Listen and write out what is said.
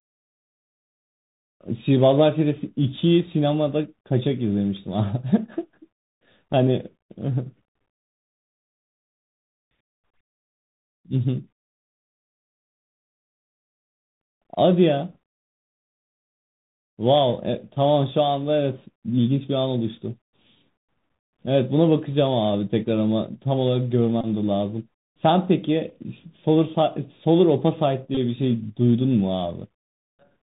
Sihirbazlar Çetesi 2'yi sinemada kaçak izlemiştim abi. Hani hadi ya. Wow. E, tamam şu anda evet ilginç bir an oluştu. Evet buna bakacağım abi tekrar ama tam olarak görmem de lazım. Sen peki Solar, Sa- Solar Opposite diye bir şey duydun mu abi?